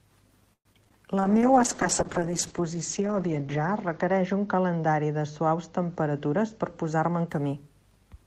La meua escassa predisposició a viatjar requereix un calendari de suaus temperatures per a posar-me en camí.